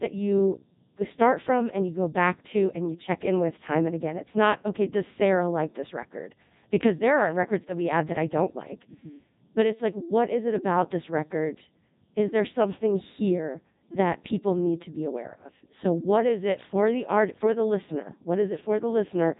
that you start from and you go back to and you check in with time and again. It's not okay. Does Sarah like this record? Because there right. are records that we add that I don't like. Mm-hmm. But it's like, what is it about this record? Is there something here that people need to be aware of? So, what is it for the art for the listener? What is it for the listener